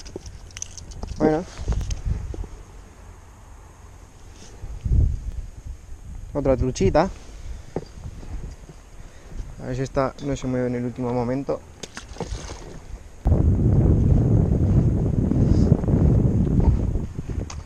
Bueno. Otra truchita. A ver si esta no se mueve en el último momento.